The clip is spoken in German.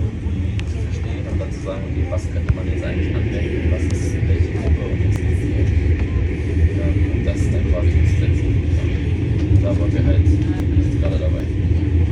irgendwie zu verstehen und dann zu sagen, okay, was könnte man jetzt eigentlich anwenden, was ist